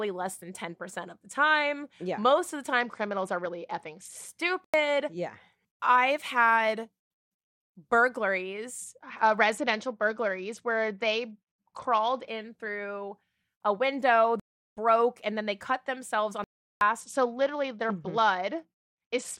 less than 10% of the time. Yeah. Most of the time, criminals are really effing stupid. Yeah. I've had burglaries, uh, residential burglaries, where they crawled in through a window broke and then they cut themselves on glass. So literally their mm-hmm. blood is